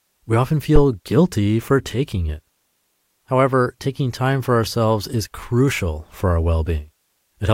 we often feel guilty for taking it. However, taking time for ourselves is crucial for our well being. It